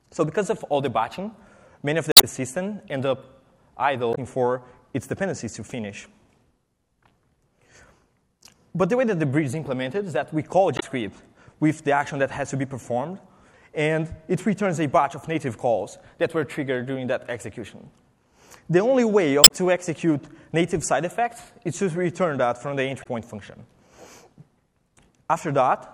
So because of all the batching, many of the system end up idle, for its dependencies to finish. But the way that the bridge is implemented is that we call JavaScript with the action that has to be performed, and it returns a batch of native calls that were triggered during that execution. The only way to execute native side effects is to return that from the entry point function. After that,